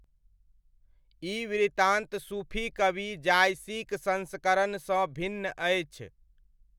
ई वृत्तान्त सूफी कवि जायसीक संस्करणसँ भिन्न अछि।